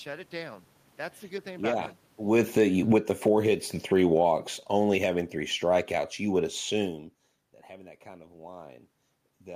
it down. That's the good thing about yeah. Him. With the with the four hits and three walks, only having three strikeouts, you would assume that having that kind of line that